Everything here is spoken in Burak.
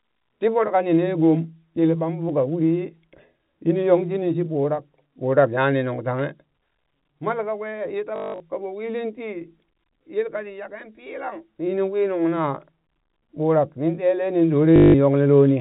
tin voro kani ne gom yele ɓanvuka wuri yi, yini yong shini shi ɓurak, ɓurak nyani nuŋ tanghe mal kakwe ye taɓo kaɓo wilin ti, yel kani yake pilang yinin wi nung na ɓurak nin ɗele ni ɗoreni nyonle loni